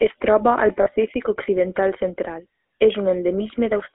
Es troba al Pacífic occidental central: és un endemisme